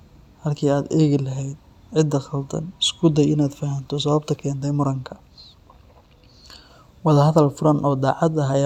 halkii aad ka eegi lahayd cidda khaldan, isku day inaad fahanto sababta keentay muranka. Wadahadal furan oo daacad ah ayaa